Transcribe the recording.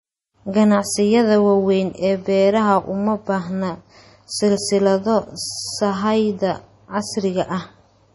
Ganacsiyada waaweyn ee beeraha uma baahna silsilado sahayda casriga ah.